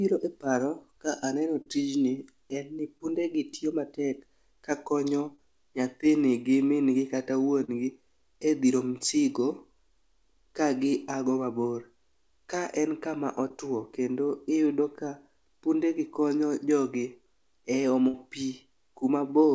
e paro ka aneno tijni en ni pundegi tiyo matek ka konyo nyathini gi min gi kata wuongi e dhiro msigo kagi ago mabor. Ka en kama otuwo kendo iyudo ka pundegi konyo jogi e omo pi kumabor.